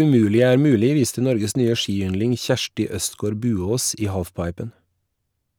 umulige er mulig viste Norges nye skiyndling Kjersti Østgaard Buaas i halfpipen.